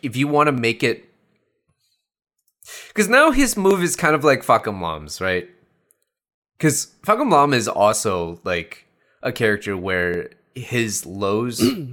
if you want to make it. Because now his move is kind of like Fakum Lam's, right? Because Fakum Lam is also, like, a character where his lows